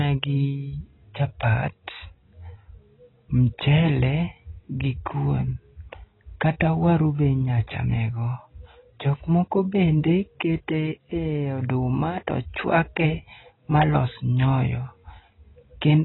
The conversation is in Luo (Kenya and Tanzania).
gi chapat, mchele gi kuon. Kata waru be inyachamego. Jok moko bende kete ei oduma tochuake malos nyoyo, kendo